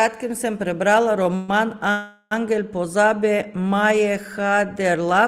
kratkim sem prebrala roman Angel pozabe Maje Haderlap,